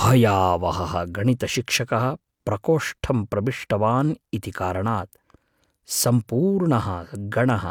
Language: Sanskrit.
भयावहः गणितशिक्षकः प्रकोष्ठं प्रविष्टवान् इति कारणात् सम्पूर्णः गणः